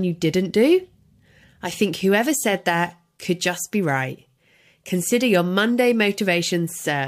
you didn't do? I think whoever said that could just be right. Consider your Monday motivation served.